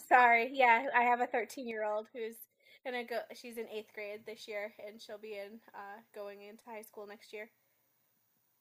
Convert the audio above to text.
Sorry. Yeah, I have a 13 year old who's gonna go. She's in eighth grade this year, and she'll be in uh, going into high school next year.